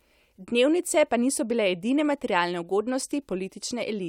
Dnevnice pa niso bile edine materialne ugodnosti politične